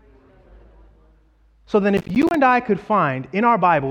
So then, if you and I could find in our Bibles